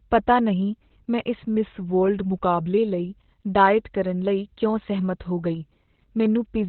ਪਤਾ ਨਹੀਂ ਮੈਂ ਇਸ ਮਿਸ ਵਰਲਡ ਮੁਕਾਬਲੇ ਲਈ ਡਾਈਟ ਕਰਨ ਲਈ ਕਿਉਂ ਸਹਿਮਤ ਹੋ ਗਈ। ਮੈਨੂੰ